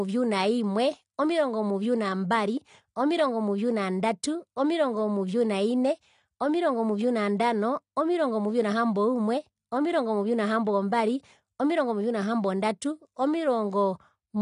muvju naimwe. Omirongo muvju nambari. Omirongo muvju nandatu. Omirongo muvju naine. Omirongo muvju nandano. Omirongo muvju nahamboumwe. Omirongo muvju nahambombari, omirongo muvju nahambondatu. Omirongo